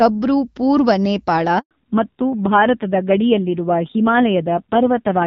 ಕಬ್ರು ಪೂರ್ವ ನೇಪಾಳ ಮತ್ತು ಭಾರತದ ಗಡಿಯಲ್ಲಿರುವ ಹಿಮಾಲಯದ ಪರ್ವತವಾಗಿದೆ.